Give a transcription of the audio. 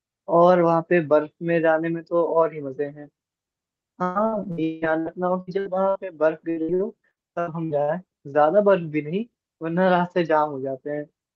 और वहां पे बर्फ में जाने में तो और ही मजे हैं हाँ ये ध्यान रखना हो कि जब वहां पे बर्फ गिर रही हो तब हम जाएं ज्यादा बर्फ भी नहीं वरना रास्ते जाम हो जाते हैं